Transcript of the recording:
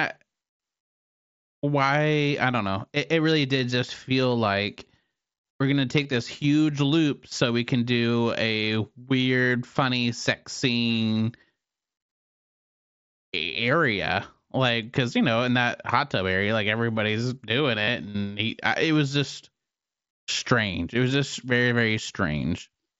why I don't know. It, it really did just feel like we're gonna take this huge loop so we can do a weird, funny sex scene area like because you know in that hot tub area like everybody's doing it and he I, it was just strange it was just very very strange